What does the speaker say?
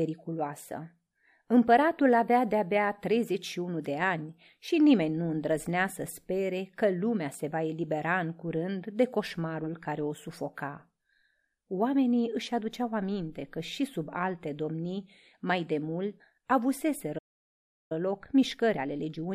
periculoasă. Împăratul avea de-abia 31 de ani și nimeni nu îndrăznea să spere că lumea se va elibera în curând de coșmarul care o sufoca. Oamenii își aduceau aminte că și sub alte domnii, mai de mult, avuseseră loc mișcări ale legiunilor